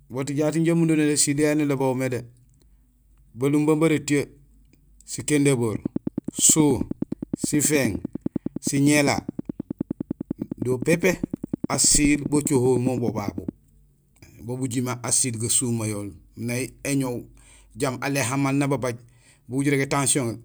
Boot jaat injé umudo nésiil yayu yaan ilobéhul mé, balumbung bara étiyee, sikindaboor, suu, sifééŋ, siŋéla do pépé asiil bucohohum mool bo babu, bo bujimé asiil gasumayool. Nay éñoow, jaam alé amaan nababaaj; bugul jirégé tension;